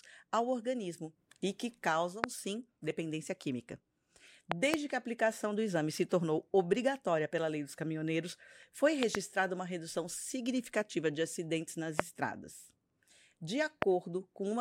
ao organismo e que causam, sim, dependência química desde que a aplicação do exame se tornou obrigatória pela Lei dos Caminhoneiros, foi registrada uma redução significativa de acidentes nas estradas de acordo com uma